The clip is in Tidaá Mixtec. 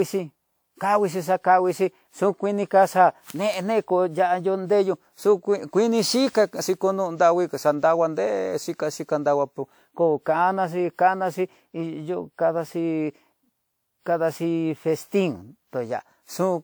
kanguixhi xa kanguixhi xu kuini kaxa'á neneko nradondeyo, xo ku kini xhika xikononrangui xakandava nré'e xhika xhika nrava ku kokana xhi kana xhi ihó kadaxhi kadaxi vestin toya xon